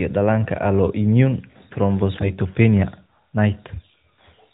iyo dhallaanka alloimmune thrombocytopenia (NAIT)?